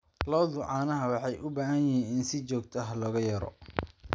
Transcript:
Lo'da caanaha waxay u baahan yihiin in si joogto ah loogu yeero.